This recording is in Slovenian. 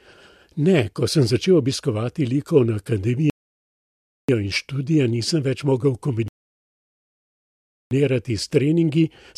Ne, ko sem začel obiskovati likovno akademijo in študija nisem več mogel kombinirati s treningi,